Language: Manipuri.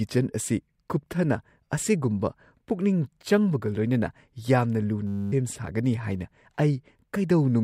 ꯀꯤꯠꯆꯟ ꯑꯁꯤ ꯀꯨꯞꯊꯅ ꯑꯁꯤꯒꯨꯝꯕ ꯄꯨꯛꯅꯤꯡ ꯆꯪꯕꯒ ꯂꯣꯏꯅꯅ ꯌꯥꯝꯅ ꯂꯨꯅ ꯁꯦꯝ ꯁꯥꯒꯅꯤ ꯍꯥꯏꯅ ꯑꯩ ꯀꯩꯗꯧꯅꯨꯡꯗ